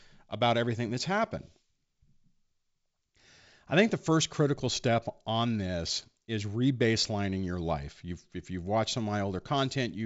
about everything that's happened. I think the first critical step on this is rebaselining your life. You've, if you've watched some of my older content, you